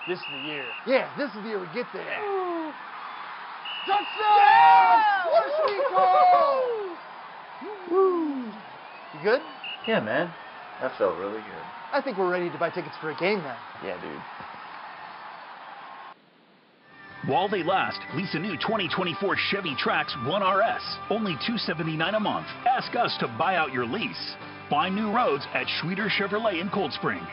This is the year. Yeah, this is the year we get there. Touchdown! Yeah! What a sweet call! You good? Yeah, man. That felt really good. I think we're ready to buy tickets for a game now. Yeah, dude. While they last, lease a new 2024 Chevy Trax 1RS, only $279 a month. Ask us to buy out your lease. Find new roads at Schwieters Chevrolet in Cold Spring